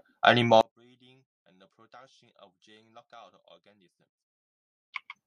animal breeding and in production of gene knockout organisms.